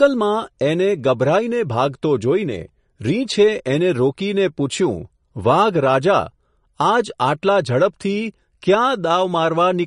જંગલમાં, એને, ગભરાઈને ભાગતો જોઈને, રીંછે એને રોકીને પૂછ્યું, વાઘ રાજા, આજ આટલા ઝડપથી, ક્યાં, દાવ મારવા,